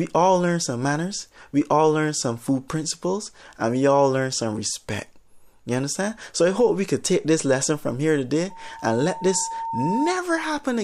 we all learn some manners, we all learn some food principles, and we all learn some respect. You understand? So I hope we could take this lesson from here today and let this never happen